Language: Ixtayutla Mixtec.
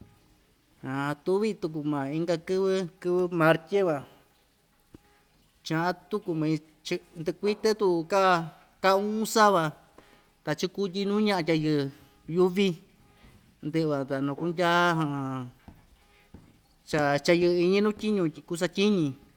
tuvi tuku maa inka kɨvɨ kɨvɨ martye van cha'an tuku mai cha ndukuite tu ka ka u'un sava ta chikutyi nu ña'a tyayɨɨ yuvi ndɨ'ɨ van ta nukundya cha chayɨ'ɨ iñi nu tyiñu tyi kusatyiñi.